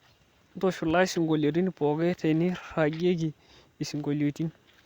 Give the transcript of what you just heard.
ntishula isingolioitin pooki teneiragieki isingolioitin